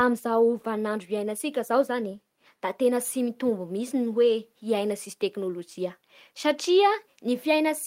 amin'izao vaninandro iainantsika zao zany e da tena tsy mitomby mihintsy ny hoe hiaina tsisy teknôlôjia. Satria ny fiainantsika